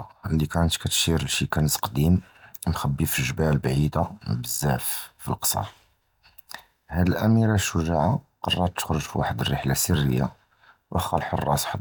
לִי קִנְת קִתְשִיר לִי קִנְר קְדִים מְחַבִּי פַלְגְבָּאל בְּעִידָה בְזַאפ פַלְקַסְר, הַדֶא הָאמִירָה הַשְּגַ'אגָה קַרְרְת תְּחְרְג פִוַחַד הַרְחְלָה סִרִיָּה וְאַחְוָא הַחֻרַאס